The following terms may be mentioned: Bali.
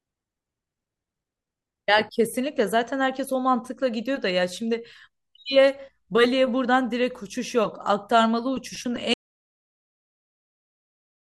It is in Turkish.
ya kesinlikle zaten herkes o mantıkla gidiyor da ya şimdi diye Bali'ye buradan direkt uçuş yok. Aktarmalı uçuşun en tamam